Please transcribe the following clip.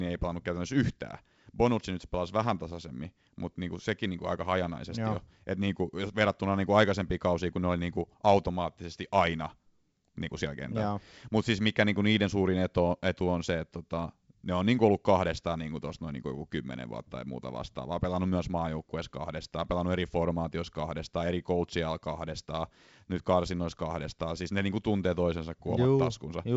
niin ei pelannut käytännössä yhtään. Bonucci nyt pelasi vähän tasaisemmin, mutta niinku sekin niinku aika hajanaisesti Joo. jo. Et niinku, jos verrattuna niinku aikaisempiin kausiin, kun ne oli niinku automaattisesti aina niinku siellä kentällä. Mutta siis mikä niinku niiden suurin etu, etu on se, että tota, ne on niin ollut kahdestaan niin tuossa noin niin kymmenen vuotta tai muuta vastaavaa. Pelannut myös maajoukkueessa kahdestaan, pelannut eri formaatioissa kahdestaan, eri coachia kahdestaan, nyt karsinnoissa kahdestaan. Siis ne niin kuin tuntee toisensa kuin omat juu, taskunsa. Juu.